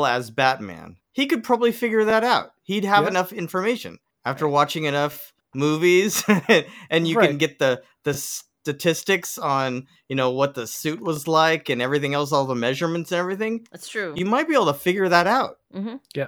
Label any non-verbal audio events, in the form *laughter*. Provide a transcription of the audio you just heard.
as Batman. He could probably figure that out. He'd have yeah. enough information after watching enough movies *laughs* and you right. can get the the statistics on, you know, what the suit was like and everything else, all the measurements and everything. That's true. You might be able to figure that out. Mm-hmm. Yeah.